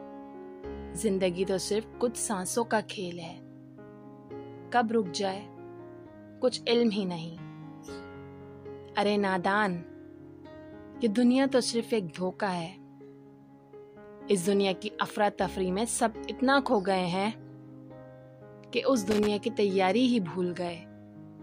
जिंदगी तो सिर्फ कुछ सांसों का खेल है कब रुक जाए कुछ इल्म ही नहीं अरे नादान ये दुनिया तो सिर्फ एक धोखा है इस दुनिया की अफरा तफरी में सब इतना खो गए हैं कि उस दुनिया की तैयारी ही भूल गए